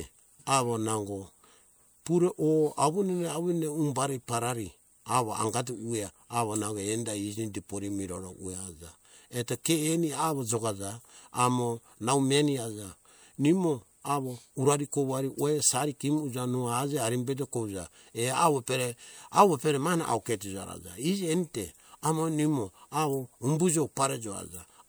awo nango pur o avunde - avunda humbari parari awo angato ueh o nango endai iji dipori be mirora ueh aja, eto ke eni awo jokaja amo nau meni aja. nimo awo urari kovari oeh sari kimu uja ma no aje haimbeto kuja. Eh awo pere awo mane auh ketuja aja iji enite awo nimo humbujo parejo